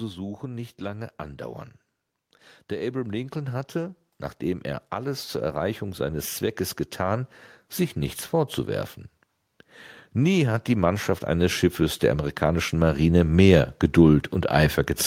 Suchen nicht lange andauern. Der Abraham Lincoln hatte, nachdem er alles zur Erreichung seines Zweckes getan, sich nichts vorzuwerfen. Nie hat die Mannschaft eines Schiffes der amerikanischen Marine mehr Geduld und Eifer